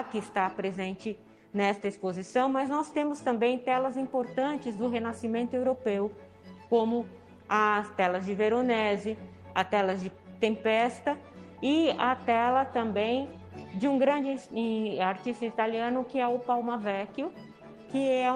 que está presente nesta exposição, mas nós temos também telas importantes do Renascimento Europeu, como as telas de Veronese, as telas de Tempesta e a tela também de um grande artista italiano que é o Palma Vecchio, que é